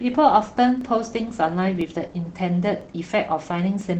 people often post things online with the intended effect of finding